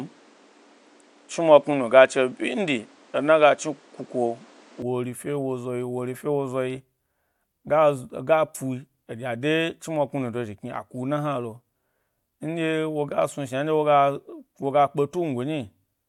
chnimwa knunu ga cho, bindi ena ga chni ku ku’o, wori fye wozo yi, wori fye woyi gazi ga pui aɗye a, de chnimwa knunu dozhi kni a ku ena hna lo nɗye woga snu shna nɗye woga snu shna nɗye woga woga tun gu nyi